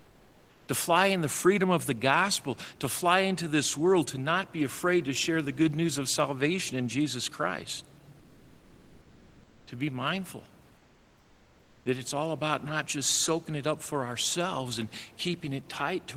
to fly in the freedom of the gospel, to fly into this world, to not be afraid to share the good news of salvation in Jesus Christ to be mindful that it's all about not just soaking it up for ourselves and keeping it tight to